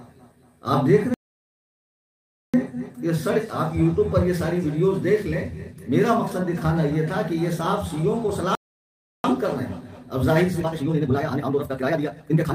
आप देख रहे हैं ये सर आप YouTube पर ये सारी वीडियोस देख लें मेरा मकसद दिखाना ये था कि ये साफ सीओ को सलाम कर रहे हैं अब जाहिर सी बात है सीओ ने इन्हें बुलाया आने आमदोरफ का किराया दिया इनके खाने